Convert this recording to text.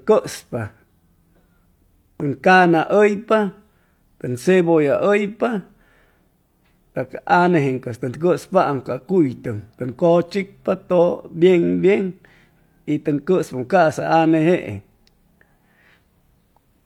cʉspa tʉn caana hʉypa ʉn cebolla hʉypa a ca anejeeŋ cas tʉn cʉspaam ca cuytʉm tʉn cʉchicpa todo bien bien y tʉn cʉspaam ca'sa ane jeeŋ